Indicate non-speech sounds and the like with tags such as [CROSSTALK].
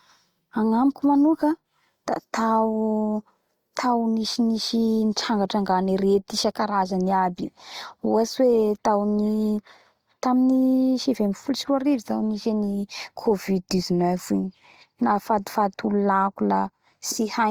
agnamiko manoka da tao nisy nisy nitrangatranga ny arety isakarazany aby ohatsy hoe tao ny taminy sivy ambifolo sy roa arivo nisy any [UNINTELLIGIBLE] COVID dix-neuf igny nahafatifaty olo lako la tsy